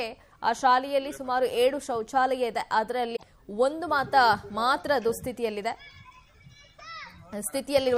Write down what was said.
ಆ ಶಾಲೆಯಲ್ಲಿ ಸುಮಾರು ಏಳು ಶೌಚಾಲಯ ಇದೆ ಅದರಲ್ಲಿ ಒಂದು ಮಾತ ಮಾತ್ರ ದುಸ್ಥಿತಿಯಲ್ಲಿದೆ ಸ್ಥಿತಿಯಲ್ಲಿರುವಂಥದ್ದು